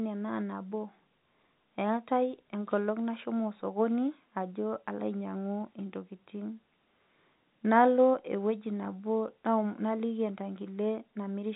naa, nabo, eatai enkolong' nashomo sokoni ajo alo ainyang'u intokitin , nalo ewueji nabo naliki entang'ile namirisho